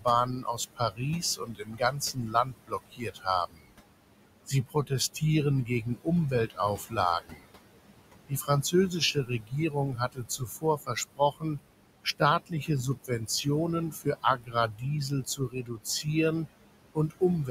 Autobahnen aus Paris und im ganzen Land blockiert haben. Sie protestieren gegen Umweltauflagen. Die französische Regierung hatte zuvor versprochen, staatliche Subventionen für Agrardiesel zu reduzieren und